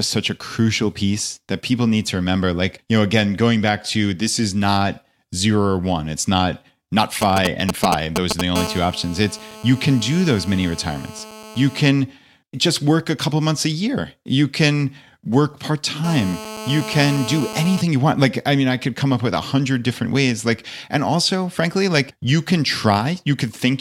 such a crucial piece that people need to remember. Like, you know, again, going back to this is not zero or one. It's not not FI and FI. Those are the only two options. It's you can do those mini retirements. You can just work a couple months a year. You can work part time. You can do anything you want. Like, I mean, I could come up with a hundred different ways. Like, and also, frankly, like you can try, you could think